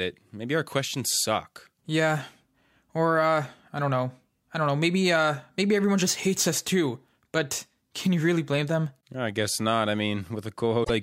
it. Maybe our questions suck. Yeah. Or, uh, I don't know. I don't know. Maybe, uh, maybe everyone just hates us too. But can you really blame them? I guess not. I mean, with a co like